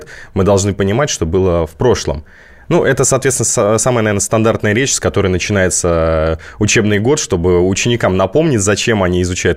мы должны понимать, что было в прошлом. Ну, это, соответственно, самая, наверное, стандартная речь, с которой начинается э, учебный год, чтобы ученикам напомнить, зачем они изучают